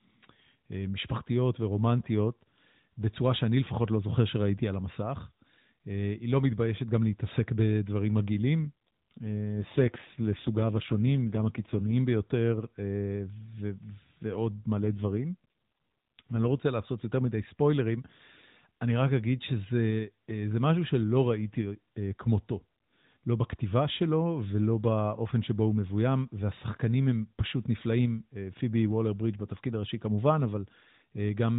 משפחתיות ורומנטיות. בצורה שאני לפחות לא זוכר שראיתי על המסך. אה, היא לא מתביישת גם להתעסק בדברים מגעילים, אה, סקס לסוגיו השונים, גם הקיצוניים ביותר, אה, ו- ועוד מלא דברים. ואני לא רוצה לעשות יותר מדי ספוילרים, אני רק אגיד שזה משהו שלא ראיתי כמותו. לא בכתיבה שלו ולא באופן שבו הוא מבוים, והשחקנים הם פשוט נפלאים, פיבי וולר ברידג' בתפקיד הראשי כמובן, אבל אה, גם